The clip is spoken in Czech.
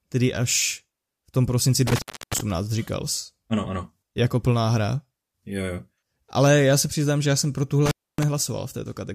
tedy až v tom prosinci 2018, říkal jsi. Ano, ano. Jako plná hra. Jo, jo. Ale já se přiznám, že já jsem pro tuhle nehlasoval v této